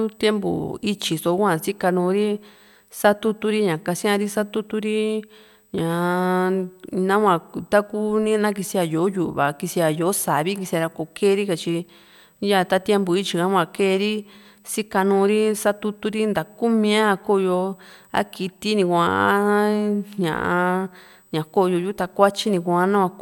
tiempu ityi só hua sikanuri satuturi ña kasíari satuturi ñaa nahua taku ni ná kisia yó´o yu´va kisia yó´o savi kisia ra kò´o keeri ka tyi ya ta tiempu ityi ka hua keeri sikanuri satuturi ta kuumía ko´yo a kiti ni ku´aa a ña ko´yo yu´u takuatyi ní kuaa a nahua